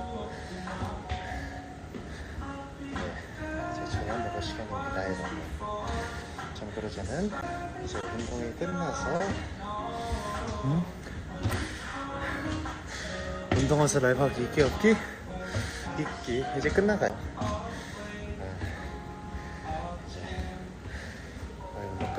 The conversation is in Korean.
시간이면 먹을 시간입니다 이런 거전 그러자는 이제 운동이 끝나서 응? 운동화을 하알하기 있기 없기? 있기 이제 끝나가요 네. 뭐